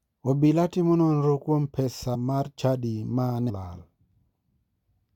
Obila timo nonro kuom pea mar chadi ma ne olal